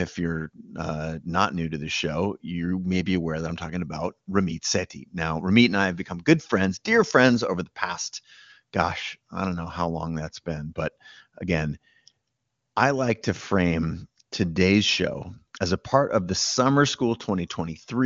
if you're uh, not new to the show, you may be aware that I'm talking about Ramit Sethi. Now, Ramit and I have become good friends, dear friends, over the past, gosh, I don't know how long that's been. But again, I like to frame today's show as a part of the Summer School 2023.